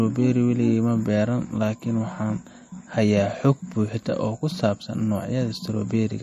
strawberry weligay ma beeran, laakin waxaan hayaa xog buuxda oo kusaabsan noocyada strawberry